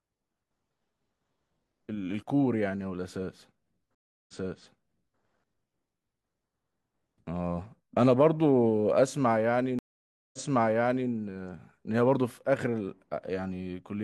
ال- الكور يعني او الاساس اه انا برضو اسمع يعني ان ان هي برضو في اخر ال... يعني كليات